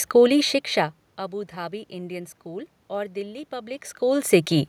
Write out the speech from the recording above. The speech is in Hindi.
स्कूली शिक्षा अबू धाबी इंडियन स्कूल और दिल्ली पब्लिक स्कूल से की।